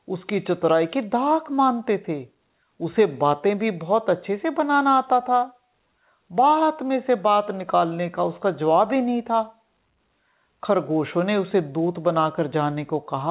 उसकी चतुराई की धाक मानते थे उसे बातें भी बहुत अच्छे से बनाना आता था बात में से बात निकालने का उसका जवाब ही नहीं था खरगोशों ने उसे दूत बनाकर जाने को कहा